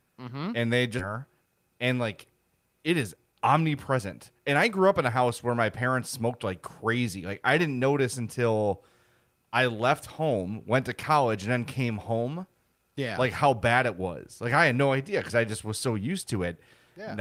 mm-hmm. and they just there, and like it is omnipresent. And I grew up in a house where my parents smoked like crazy. Like I didn't notice until I left home, went to college, and then came home. Yeah. Like how bad it was. Like I had no idea because I just was so used to it. Yeah.